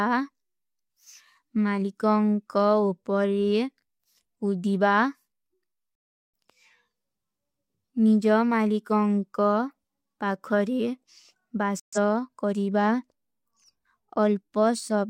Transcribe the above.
ମାଲିକୋଂ କା ଉପରୀ ଉଦୀବା, ନିଜା ମାଲିକୋଂ କା ପାଖୋରୀ ବାସା କୋରୀବା, ଓଲପୋ